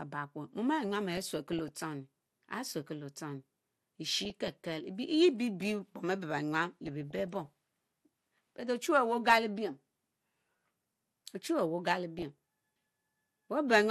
beh bar kwe mom ehh enyam eh suelki leéotchoning, ahh suelking lé oshoni Eshey Ɛ'kelke yea Ɛbibie bom Ebeh benyam lee béh beehr bom but ochuweh weh ogacibiem, ochuweh weh ogacibiem.,, Bom ebé benyam